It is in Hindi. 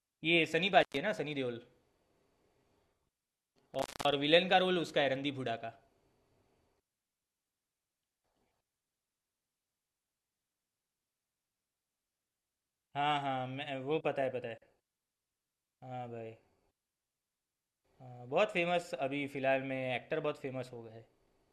ये सनी है ना सनी देओल विलन का रोल उसका है रणदीप हुडा का हाँ हाँ मैं वो पता है पता है हाँ भाई हाँ, बहुत फेमस अभी फ़िलहाल में एक्टर बहुत फेमस हो गए हैं